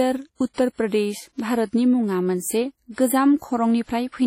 उत्तर प्रदेश, भारतनि मुङा मोनसे गोजाम खरंनिफ्राय फैनाय।